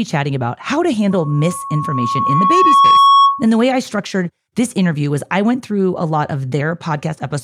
chatting about how to handle misinformation in the baby space. And the way I structured this interview was I went through a lot of their podcast